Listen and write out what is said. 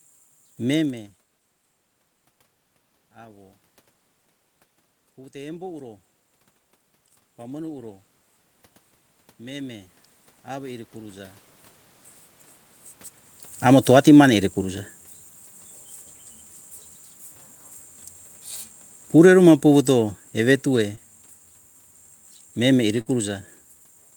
meme awo wute embo uro pamone uro meme awo iri kuruza amoto atimane ere kuruza pure ruma puvito evetue meme iri kuruja